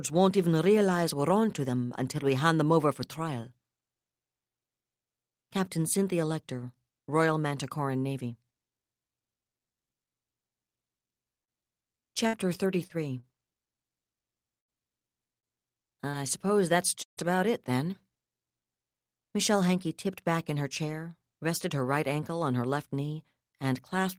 won't even realize we're on to them until we hand them over for trial. Captain Cynthia Lecter, Royal Manticoran Navy. Chapter 33 I suppose that's just about it, then. Michelle Henke tipped back in her chair, rested her right ankle on her left knee, and clasped